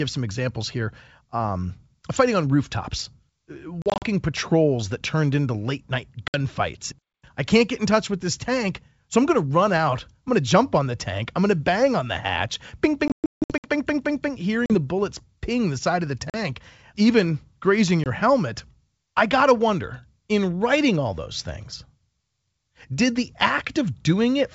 give some examples here. Um, fighting on rooftops, uh, walking patrols that turned into late night gunfights. I can't get in touch with this tank, so I'm going to run out. I'm going to jump on the tank. I'm going to bang on the hatch. Bing, bing, bing, bing, bing, bing, bing, bing, bing. Hearing the bullets ping the side of the tank, even grazing your helmet. I got to wonder in writing all those things? Did the act of doing it